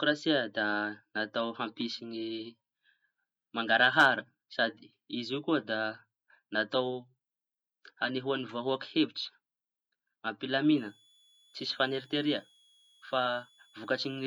demôkrasia da atao mampisy ny mangarahara. Sady izy io koa da natao hanehoan'ny vahoaky hevitsy ampilamiña tsisy fañeriterea fa vokatsy ny